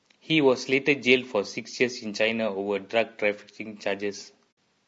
he was later jailed for six years in China over drug trafficking charges